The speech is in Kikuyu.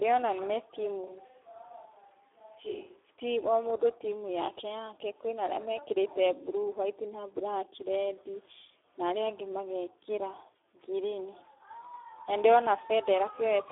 ndĩrona me timu, ci, o mundũ timu yake yake, kwĩna arĩa mekĩrĩte blue , white na mburaki, rendi, na arĩa angĩ magekĩra ngirini, na nĩndĩrona bendera cioetwo